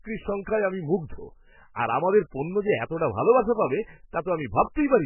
বিক্রির সংখ্যায় আমি মুগ্ধ আর আমাদের পণ্য যে এতটা ভালোবাসা পাবে তা তো ভাবতেই